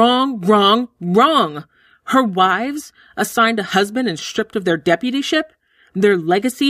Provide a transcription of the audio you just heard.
wrong, wrong, wrong. Her wives, assigned a husband and stripped of their deputyship? Their legacy